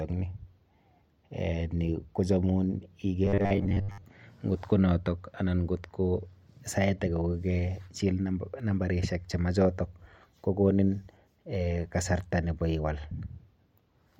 . Eh ni kochomun iker kainet nkot ko noto anan nkot ko sait ake ko kechil nambarishek che machoto kokonin eh kasarta nepo iwal.